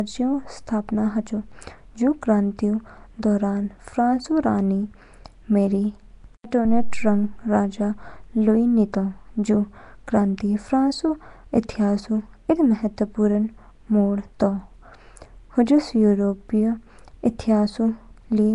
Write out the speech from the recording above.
स्थापना हाचो। जू क्रांतिऊ दौरान, फ़्रान्सऊ रानी मैरी एंटोनेट रंग राजा लुई नितो। जू क्रांति फ़्रान्सऊ इतिहासऊ इद महत्वपूर्ण मोड़ तो, ह्जूस यूरोपीय इतिहासऊ ली